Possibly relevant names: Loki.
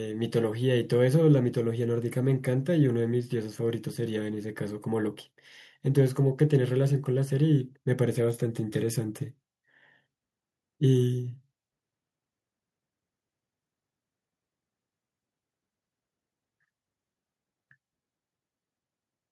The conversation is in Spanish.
mitología y todo eso, la mitología nórdica me encanta y uno de mis dioses favoritos sería en ese caso como Loki. Entonces como que tiene relación con la serie y me parece bastante interesante. Y